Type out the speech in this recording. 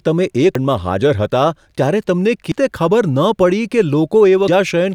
તમે એક શયનખંડમાં હાજર હતા ત્યારે તમને રીતે ખબર ન પડી કે લોકો એ બીજા